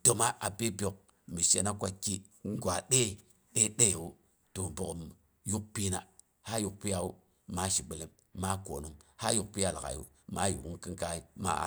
təma apyi pyok'mi shena ko kigwa dəi a dəiyawu to bogghom yuk pyina, na yuk pyiyawu maa shibilom, maa koonong, ha yak piyiya lawaiyu maa yuk'ung kɨnkai